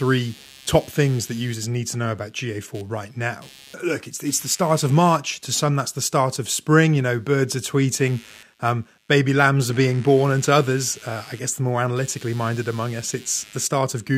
three top things that users need to know about GA4 right now. Look, it's it's the start of March. To some, that's the start of spring. You know, birds are tweeting, um, baby lambs are being born, and to others, uh, I guess the more analytically minded among us, it's the start of